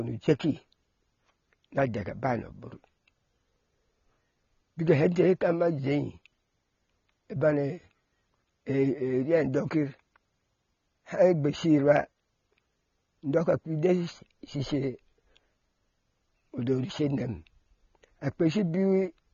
nu jeki na dɛk abai no bur bik ke hɛti she kama jei ni bane eri and ɔk ir háá. e gbeshi yirba indɔko akpi ide shi shidhe udoshi nem akpi shi biwi